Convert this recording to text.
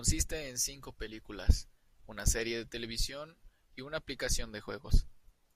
Consiste en cinco películas, una serie de televisión y una aplicación de juegos.